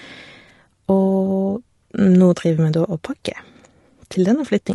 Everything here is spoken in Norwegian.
Og nå driver vi da og pakker til denne flyttinga.